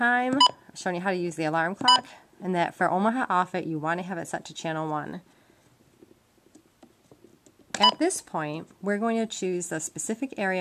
time. I've shown you how to use the alarm clock and that for Omaha Offutt, you want to have it set to channel 1. At this point, we're going to choose the specific area